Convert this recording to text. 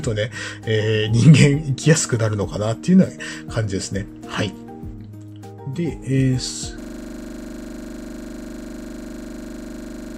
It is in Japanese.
とね、えー、人間生きやすくなるのかなっていうような感じですね。はい。で、えー、